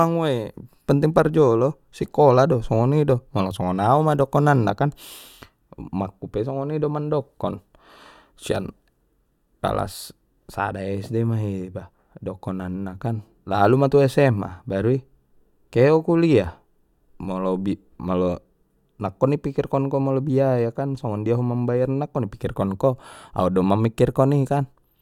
ua i ponting parjolo sikola do molo songon au dokonan na umakku pe sonido mandokon sian kalas sada SD ma hiba dokonan na lalu ma tu SMA baru i ke au kuliah molo-molo nakkon i pikirkon ko molo biaya kan songon dia ho mambayarna nakkon ipikirkon ko au do mamikirkon i kan